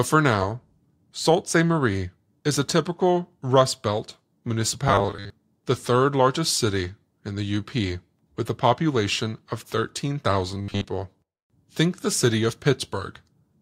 for now, Sault Ste. Marie is a typical Rust Belt municipality, the third largest city in the UP, with a population of 13,000 people. Think the city of Pittsburgh,